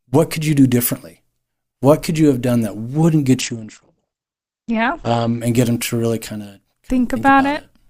"What could you do differently? What could you have done that wouldn't get you in trouble?" Yeah. Um, and get them to really kind of think, think, about, about it. it.